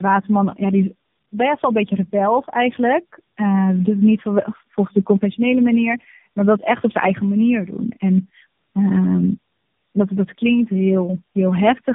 Waterman, ja, die is best wel een beetje rebels eigenlijk. Dus doet het niet volgens de conventionele manier, maar wil het echt op zijn eigen manier doen. En dat, dat klinkt heel, heel heftig,